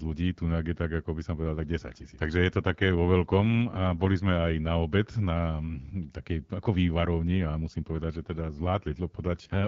ľudí, tu je tak, ako by som povedal, tak 10 tisíc. Takže je to také vo veľkom a boli sme aj na obed na mm, takej ako vývarovni a musím povedať, že teda zvládli to podať e,